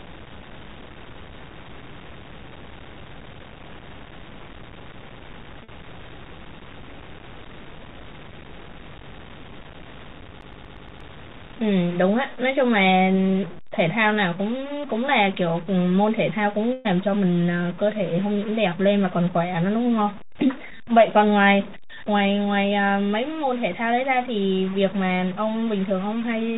ừ, đúng á nói chung là thể thao nào cũng cũng là kiểu môn thể thao cũng làm cho mình ờ, cơ thể không những đẹp lên mà còn khỏe nữa đúng không? Vậy còn ngoài ngoài ngoài à, mấy môn thể thao đấy ra thì việc mà ông bình thường ông hay